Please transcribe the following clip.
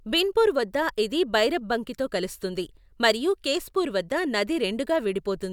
బిన్పూర్ వద్ద ఇది భైరబ్బంకితో కలుస్తుంది, మరియు కేశ్పూర్ వద్ద నది రెండుగా విడిపోతుంది.